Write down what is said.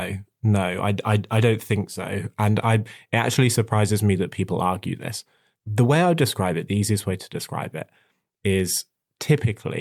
no, I, I, I don't think so. And I, it actually surprises me that people argue this. The way I describe it, the easiest way to describe it, is typically